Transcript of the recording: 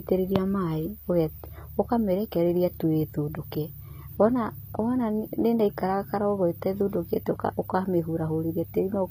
ũgaitĩrĩria maĩ, ũkamĩrekereria tu ĩthundũke. Wona nĩ ĩraikarakara ũguo ĩtathundũkĩte ũkamĩhũrahũrithia tĩri no